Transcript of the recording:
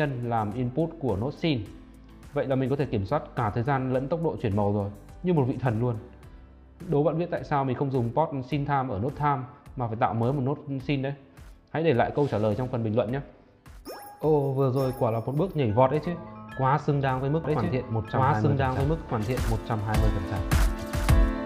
nhân làm input của nốt sin vậy là mình có thể kiểm soát cả thời gian lẫn tốc độ chuyển màu rồi như một vị thần luôn đố bạn biết tại sao mình không dùng port sin time ở nốt time mà phải tạo mới một nốt sin đấy Hãy để lại câu trả lời trong phần bình luận nhé. Ồ, vừa rồi quả là một bước nhảy vọt đấy chứ. Quá xứng đáng với mức hoàn thiện 120%.